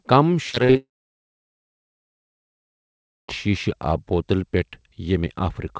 کٔمۍ شرائط شیٖشہٕ آبہٕ بوتل پٮ۪ٹھ ییٚمہِ آفر